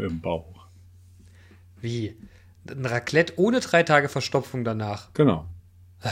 im Bauch. Wie? Ein Raclette ohne drei Tage Verstopfung danach. Genau. Das